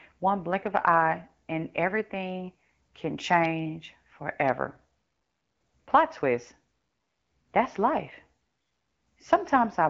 one blink of an eye, and everything can change forever. Plot twist. That's life. Sometimes I